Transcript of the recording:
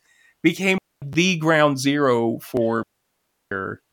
became like the ground zero for vampire